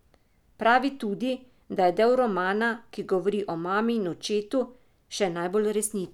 Pravi tudi, da je del romana, ki govori o mami in očetu, še najbolj resničen.